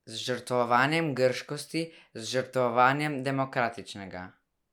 Z žrtvovanjem grškosti, z žrtvovanjem demokratičnega.